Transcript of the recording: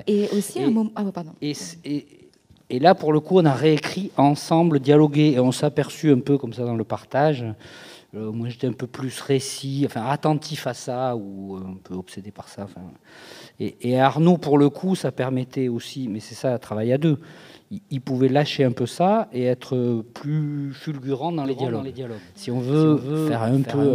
Et aussi un moment. Ah, pardon. Et, et, là, pour le coup, on a réécrit ensemble, dialogué, et on s'est aperçu un peu comme ça dans le partage euh, moi, j'étais un peu plus récit, enfin attentif à ça, ou euh, un peu obsédé par ça. Enfin. Et, Arnaud, pour le coup, ça permettait aussi, mais c'est ça, travailler à deux. Il, pouvait lâcher un peu ça et être plus fulgurant dans les dialogues. Si on veut faire un peu,